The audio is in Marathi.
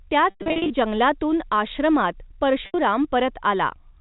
त्याच वेळी जंगलातून आश्रमात परशुराम परत आला.